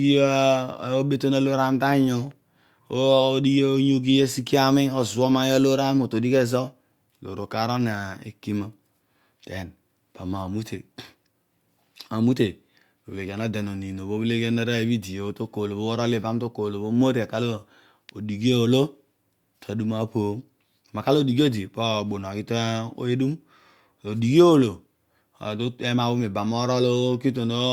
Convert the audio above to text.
odighi a obeton aloor ami tanyu, odighi onyugiiy agike ami ozuoghomaay aloor ami mo todigh ezo, aloor ke rol nekima, den pami na mute, mo bhe legtan ode noniin bho, obheleghian arooy bho idi te kool bho, orol iban to kool bho omori kar ove odighi olo ta duma opo bho uru laar olo odighi odi, pam obon oghi te elum, odighi pana orol tena oki ton